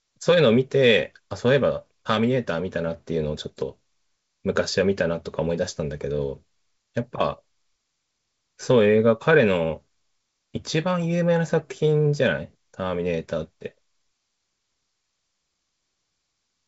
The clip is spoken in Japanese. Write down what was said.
そういうのを見て、あ、そういえば、ターミネーター見たなっていうのをちょっと、昔は見たなとか思い出したんだけど、やっぱ、そう、映画、彼の一番有名な作品じゃないターミネーターって。